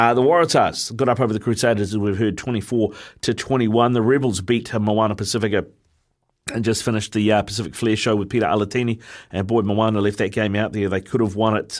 Uh, the Waratahs got up over the Crusaders, as we've heard, 24 to 21. The Rebels beat Moana Pacifica and just finished the uh, Pacific Flair show with Pita Alatini. And uh, boy, Moana left that game out there. They could have won it.